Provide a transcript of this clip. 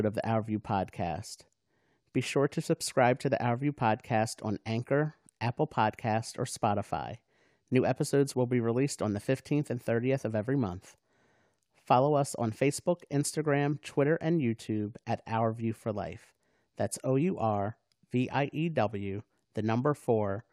of the Our View Podcast. Be sure to subscribe to the Our View Podcast on Anchor, Apple Podcast, or Spotify. New episodes will be released on the 15th and 30th of every month. Follow us on Facebook, Instagram, Twitter, and YouTube at Our View for Life. That's O U R V I E W, the number four,